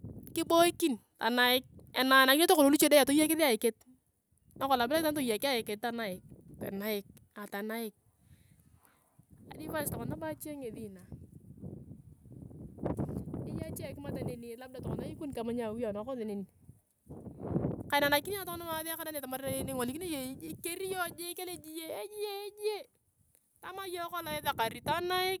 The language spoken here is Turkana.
Kiboikin tonaik, enanakinete kolong luche deng toyekis aikit, nakolong abala itaan toyeik aikit, tanaik, tanaik, tanaik, advice tokona nabo ache ngesi naga, eyei ache kimat neni labda tokona ikoni kama nia awi anakosi neni, kainakinia na ingolikinia iyong ikeri iyong jiik alojie, ejie ejie tama iyong kolong isakari tanaik,